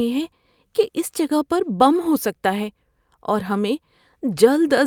ہیں کہ اس جگہ پر بم ہو سکتا ہے اور ہمیں جلد از